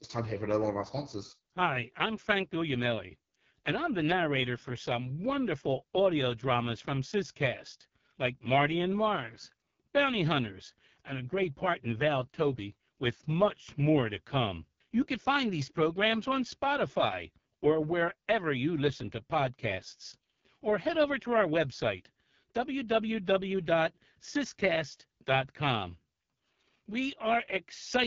it's time to hear from another one of our sponsors. Hi, I'm Frank Yamelli, and I'm the narrator for some wonderful audio dramas from Syscast, like Marty and Mars, Bounty Hunters, and a great part in Val Toby, with much more to come. You can find these programs on Spotify or wherever you listen to podcasts. Or head over to our website, www.syscast.com. We are excited